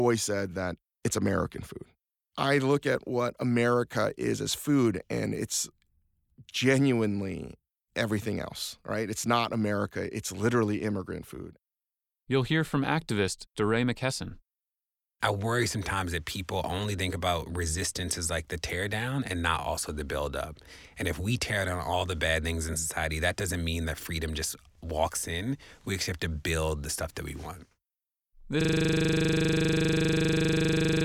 always said that it's American food. I look at what America is as food, and it's genuinely everything else, right? It's not America, it's literally immigrant food. You'll hear from activist DeRay McKesson. I worry sometimes that people only think about resistance as like the tear down and not also the build up. And if we tear down all the bad things in society, that doesn't mean that freedom just walks in. We actually have to build the stuff that we want. This